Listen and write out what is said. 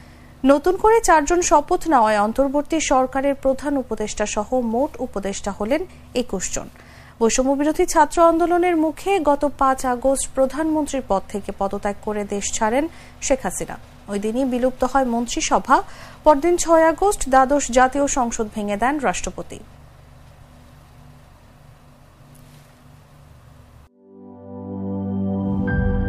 নতুন করে চারজন শপথ নেওয়ায় অন্তর্বর্তী সরকারের প্রধান উপদেষ্টা সহ মোট উপদেষ্টা হলেন একুশ জন বৈষম্যবিরোধী ছাত্র আন্দোলনের মুখে গত পাঁচ আগস্ট প্রধানমন্ত্রীর পদ থেকে পদত্যাগ করে দেশ ছাড়েন শেখ হাসিনা ওই দিনই বিলুপ্ত হয় মন্ত্রিসভা পরদিন ছয় আগস্ট দ্বাদশ জাতীয় সংসদ ভেঙে দেন রাষ্ট্রপতি